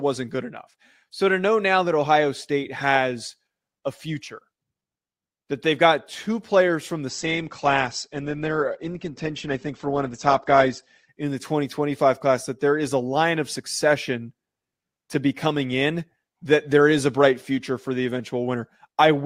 wasn't good enough. So to know now that Ohio State has a future, that they've got two players from the same class, and then they're in contention, I think, for one of the top guys in the 2025 class, that there is a line of succession to be coming in, that there is a bright future for the eventual winner. I